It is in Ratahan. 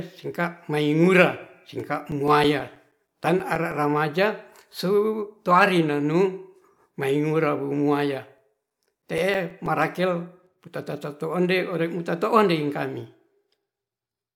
singka maimurasingka muaiah tan ara' ramaja suwu roarinanu maimura bu muaiah te'e marakel puta ore mutatoonde kami